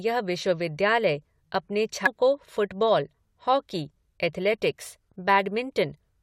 यह विश्वविद्यालय अपने छात्रों को फ़ुटबॉल, हॉकी, एथलेटिक्स, बैडमिंटन,